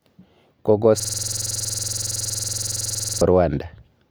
Kokistakan Rwanda